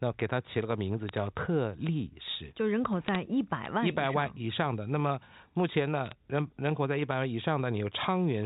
那给它起了个名字叫特例市，就人口在一百万一百万以上的。那么目前呢，人人口在一百万以上的，你有昌原